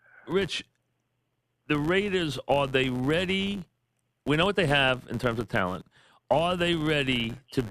Rich, the Raiders are they ready? We know what they have in terms of talent. Are they ready to